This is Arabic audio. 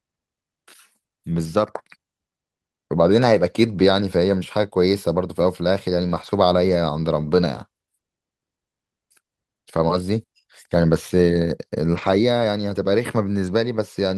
بالظبط وبعدين هيبقى كذب يعني فهي مش حاجة كويسة برضو في الاول وفي الاخر يعني محسوبة عليا عند ربنا يعني فاهم قصدي يعني بس الحقيقة يعني هتبقى رخمة بالنسبة لي بس